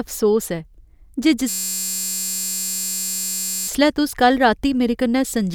अफसोस ऐ जे जिसलै तुस कल्ल राती मेरे कन्नै